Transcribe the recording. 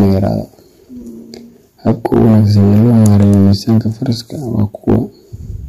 yaraada. Hababka ugu wanaagsan ee loo maareeyo miisaanka faraska waa